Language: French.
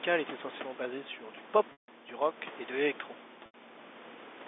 est essentiellement basée sur du pop, du rock et de l'électro.